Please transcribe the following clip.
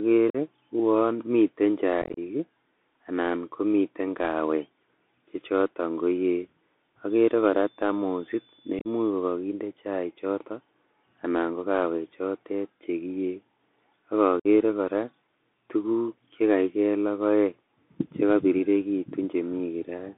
okere uon miten chaik ii anan komiten kawek chechoton koyee okere koraa thamosit neimuch kokokinde chaichoto anan ko kawechotet chekiyee, ak okere koraa tuguk chekaikee logoek chakobirirekitu chemi kirait,